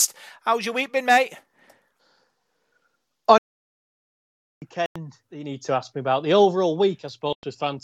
How's your week been, mate? weekend that you need to ask me about. The overall week, I suppose, was